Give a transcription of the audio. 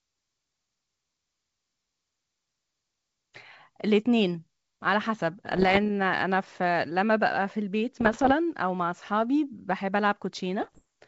الاتنين على حسب لان انا في لما ببقى في البيت مثلا او مع اصحابي بحب العب كوتشينة